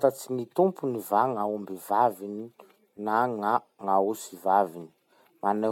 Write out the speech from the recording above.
gny tompony va gn'aomby vaviny na gna gn'aosy vaviny? Maneho